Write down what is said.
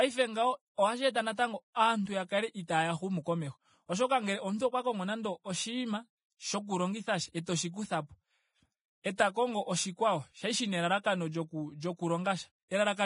Paife ngawo ohashi eta natango aantu ya kale itaaya humu komeho. Oshoka ngele omuntu okwa kongo nando oshinima shoku longitha sha. etoshi kuthapo. eta kongo oshikwawo kwali shina elalakano lyoku lyoku longa sha. elalakano